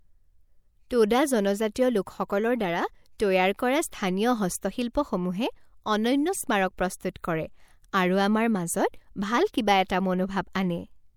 টোডা জনজাতীয় লোকসকলৰ দ্বাৰা তৈয়াৰ কৰা স্থানীয় হস্তশিল্পসমূহে অনন্য স্মাৰক প্ৰস্তুত কৰে আৰু আমাৰ মাজত ভাল কিবা এটা মনোভাব আনে।